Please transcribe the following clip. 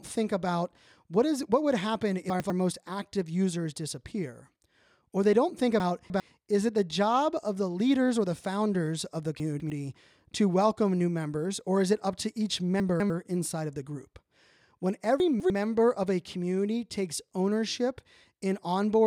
think about what is what would happen if our most active users disappear. Or they don't think about is it the job of the leaders or the founders of the community to welcome new members or is it up to each member inside of the group? When every member of a community takes ownership in onboarding,